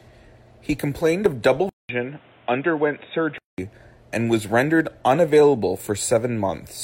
He complained of double vision, underwent surgery, and was rendered unavailable for seven months.